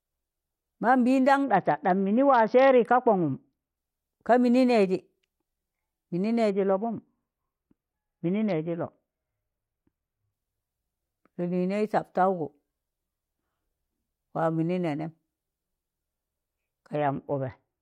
ma mbịndam ɗasa ɗam mịnị wa sẹẹrị ka kwọngụm ka mịnị nẹjị mịnị nẹjị lọbụm, mịnị nẹjị lọb la'lịnẹị sabtaụgụ, waam mịnị nẹ ji nẹm, ka yam ụbẹ.